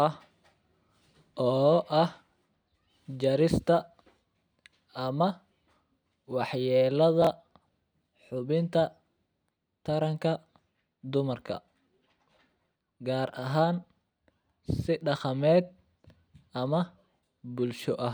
ah oo ah jarista ama waxyeeladha xubinta taranka dumarka gaar ahaan si daqameed ama bulsho